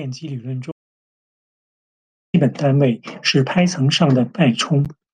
及理论中本单位，是拍层上的脉冲。